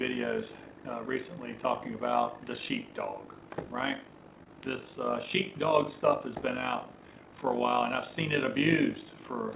videos uh, recently talking about the sheepdog, right? This uh, sheepdog stuff has been out for a while and I've seen it abused for